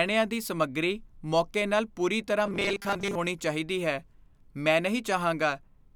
ਗਹਿਣਿਆਂ ਦੀ ਸਮੱਗਰੀ ਮੌਕੇ ਨਾਲ ਪੂਰੀ ਤਰ੍ਹਾਂ ਮੇਲ ਖਾਂਦੀ ਹੋਣੀ ਚਾਹੀਦੀ ਹੈ। ਮੈਂ ਨਹੀਂ ਚਾਹਾਂਗਾ